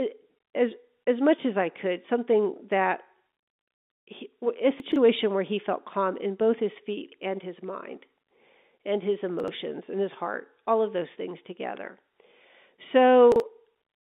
eh, as as much as I could something that he, a situation where he felt calm in both his feet and his mind and his emotions and his heart, all of those things together. So